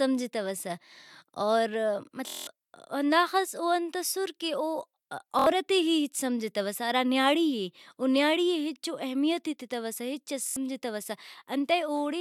سمجھتوسہ اور مطلب ہنداخس او انت اسر کہ او عورت ئے ہی ہچ سمجھتوسہ ہرا نیاڑی ئے او نیاڑی ئے ہچو اہمیت ہی تتوسہ ہچس سمجھتوسہ انتئے اوڑے